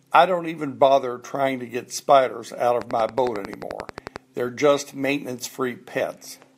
I don't even bother trying to get spiders out of my boat anymore, they're just maintenance-free pets.